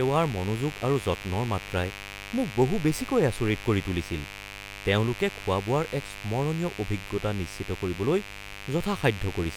সেৱাৰ মনোযোগ আৰু যত্নৰ মাত্ৰাই মোক বহু বেছিকৈ আচৰিত কৰি তুলিছিল; তেওঁলোকে খোৱা-বোৱাৰ এক স্মৰণীয় অভিজ্ঞতা নিশ্চিত কৰিবলৈ যথাসাধ্য